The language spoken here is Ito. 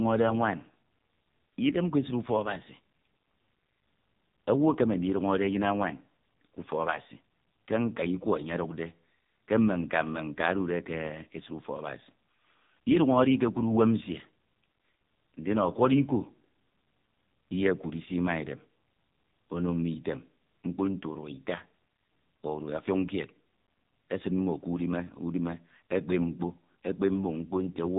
nwan idena ke esid ufọk Abasi owu ekeme ndikeduñore nwan ke ufọk Abasi. ke nta ikwo enye ọdukde. ke mme mka. mme nka odude ke. esid ufọk Abasi. iduñore ikekud unem nsie ndin ọkwọro iko iyekud isi ma edem ono mmo item mkpo nte urua ita o ofioñ med. esin mmo kudime udime ekpep mkpo. ekpep mkpo nte owu